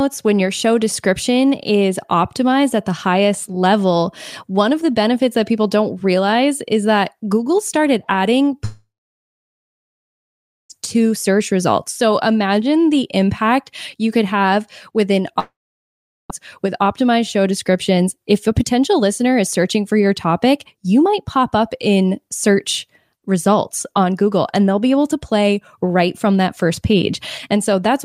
notes, when your show description is optimized at the highest level, one of the benefits that people don't realize is that Google started adding to search results. So imagine the impact you could have within notes, with optimized show descriptions. If a potential listener is searching for your topic, you might pop up in search results on Google and they'll be able to play right from that first page. And so that's